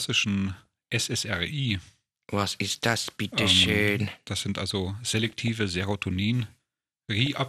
klassischen SSRI. Was ist das, bitteschön? Ähm, das sind also selektive Serotonin.